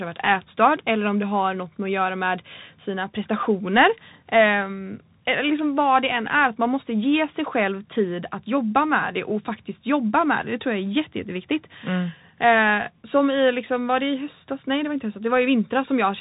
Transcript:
har varit ätstörd eller om det har något med att göra med sina prestationer. Ehm, liksom vad det än är, att man måste ge sig själv tid att jobba med det och faktiskt jobba med det. Det tror jag är jätte, jätteviktigt. Mm. Eh, som i, liksom, var det i höstas? Nej det var inte höstas, det var i vintras som jag